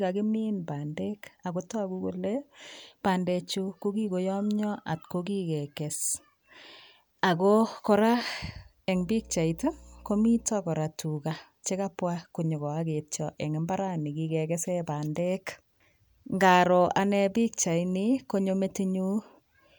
kokikakimin bandek akotoku kole bandechu kokikoyomyo atkokikekes ako kora eng pikchait komito kora tuga chekabwa konyokoogetyo eng imbarani kikekese bandek ngaroo anee pikchaini konyo metinyu